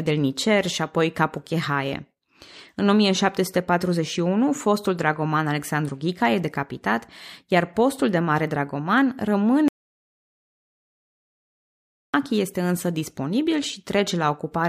medelnicer și apoi capuchehaie. În 1741, fostul dragoman Alexandru Ghica e decapitat, iar postul de mare dragoman rămâne Kalimaki este însă disponibil și trece la ocuparea